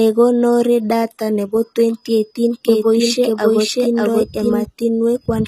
nekonori data nebo 2018 keboishe ako tindoi ematinwek